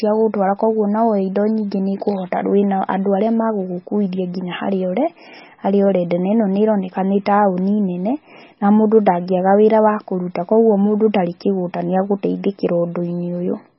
cia gũgũtwara kwoguo o na woya indo nyingĩ nĩ ũkũhota..wĩna andũ arĩa magũgũkuithia nginya harĩa ũre? Harĩa ũrenda na ĩno nĩ ĩroneka nĩ taũni nene na mũndũ ndangĩaga wĩra wa kũruta, koguo mũndũ ũtarĩ kĩgũta nĩ agũteithĩkĩra ũndũ-inĩ ũyũ.